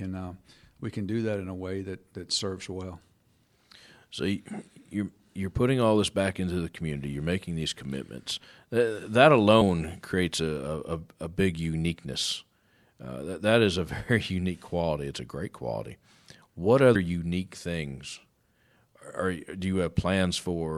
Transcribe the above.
can, uh, we can do that in a way that, that serves well. So you're, you're putting all this back into the community. You're making these commitments. That, that alone creates a, a, a big uniqueness uh, that, that is a very unique quality. It's a great quality. What other unique things are, do you have plans for,